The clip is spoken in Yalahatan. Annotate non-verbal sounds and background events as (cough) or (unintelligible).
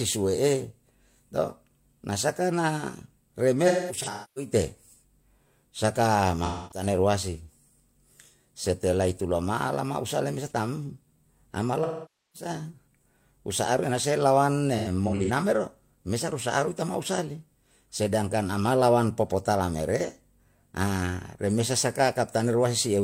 suwe'e. (unintelligible) Na saka na remer lu saaru oite, saka makaptanei ruasi. Setelah itu loma alama usale mesa taam, amala sa, usa are nase lawanne molinamero, mesarusa aru tama usale, sedangkan ama lawan popotalamere, (hesitation) remesa saka kapitan ruasi si